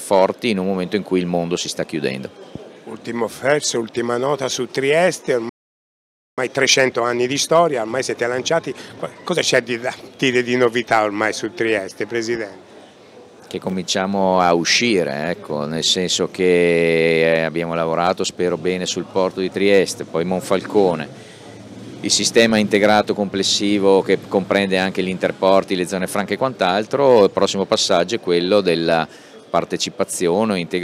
forti in un momento in cui il mondo si sta chiudendo. Ultimo verso, ultima nota su Trieste, ormai 300 anni di storia, ormai siete lanciati, cosa c'è di, dire di novità ormai su Trieste Presidente? che cominciamo a uscire, ecco, nel senso che eh, abbiamo lavorato, spero bene, sul porto di Trieste, poi Monfalcone, il sistema integrato complessivo che comprende anche gli interporti, le zone franche e quant'altro, il prossimo passaggio è quello della partecipazione o